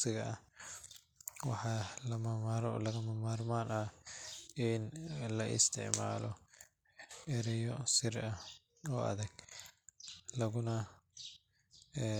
ah, waxaa lagama maarmaan ah in la isticmaalo erayo sir ah oo adag, lagana